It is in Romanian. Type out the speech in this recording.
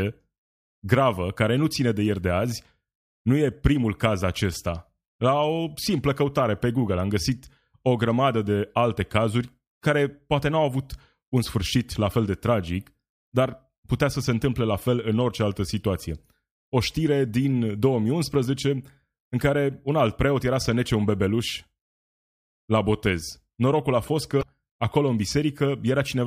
gravă care nu ține de ieri de azi. Nu e primul caz acesta la o simplă căutare pe Google am găsit o grămadă de alte cazuri care poate n-au avut un sfârșit la fel de tragic, dar putea să se întâmple la fel în orice altă situație. O știre din 2011 în care un alt preot era să nece un bebeluș la botez. Norocul a fost că acolo în biserică era cineva